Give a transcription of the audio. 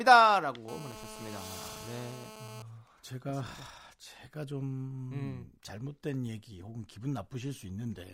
절실합니다라고 보내주셨습니다. 네. 아, 제가 그렇습니다. 제가 좀 음. 잘못된 얘기 혹은 기분 나쁘실 수 있는데